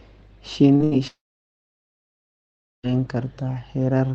Shinni saameyn kartaa heerarka